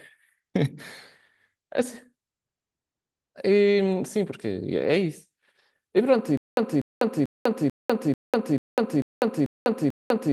E, assim, e, sim, porque é isso. E pronto, e o,